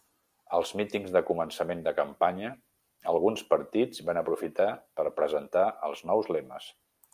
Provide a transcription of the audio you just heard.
Als mítings de començament de campanya alguns partits van aprofitar per presentar els nous lemes.